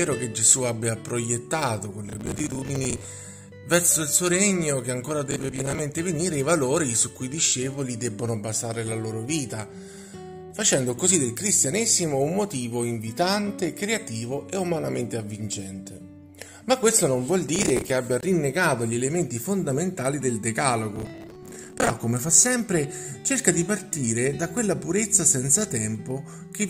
vero che Gesù abbia proiettato con le beatitudini verso il suo regno che ancora deve pienamente venire i valori su cui i discepoli debbono basare la loro vita facendo così del cristianesimo un motivo invitante, creativo e umanamente avvincente. Ma questo non vuol dire che abbia rinnegato gli elementi fondamentali del decalogo. Però, come fa sempre, cerca di partire da quella purezza senza tempo che